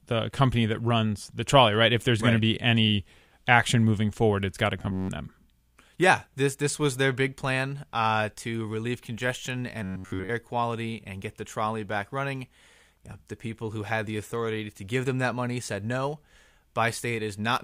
the company that runs the trolley, right? If there's right. going to be any action moving forward, it's got to come from them. Yeah, this this was their big plan uh, to relieve congestion and improve air quality and get the trolley back running. Yeah, the people who had the authority to give them that money said no. Bi-State is not